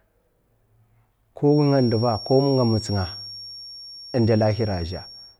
ko nga noliva ko nga matsinga, en dei zhigile aza, endei lahira aza,